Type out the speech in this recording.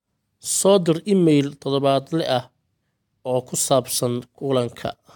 soo dir iimayl todobaadle ah oo ku saabsan kulanka